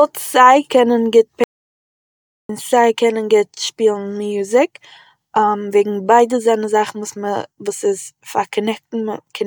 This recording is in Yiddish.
געוואלט סיי קענען גוט און סיי קענען גוט שפילן מיוזיק, וועגן ביידע זענען זאכן וואס מ'ה- וואס איז, פאר קאנעקטן-